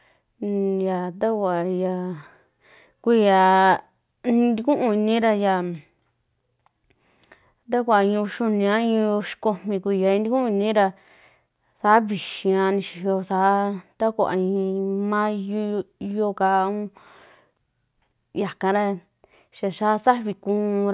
un ya tauva, ya kuiyaa i'in tukuu inira yaa takuaa i'i uyiuni kuiyai a i'i uxikomi kuiyai tukuu inira saa vixiiva nixiiyo saa, ta kuvaa i'i mayo kaa un yakara xaa xiaa sa'avi kuura,